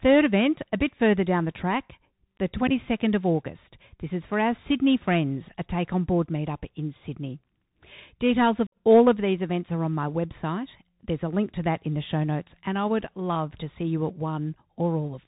third event, a bit further down the track, the 22nd of August. This is for our Sydney friends, a Take On Board meetup in Sydney. Details of all of these events are on my website. There's a link to that in the show notes, and I would love to see you at one or all of